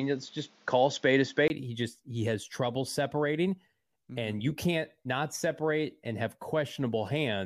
let's just call spade a spade. He just he has trouble separating, mm-hmm. and you can't not separate and have questionable hands.